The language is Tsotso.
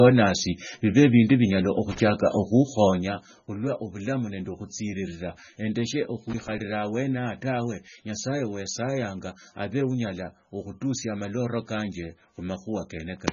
tsidonatsi bibe ebindu binyala okhutsiaka khuukhonya khulwa obulamu nende okhusirira, endashe khuikharira abwane yahoo tawe nyasaye we sayanga abe onyala okhutusia amarolo kanje, khumakhuha kene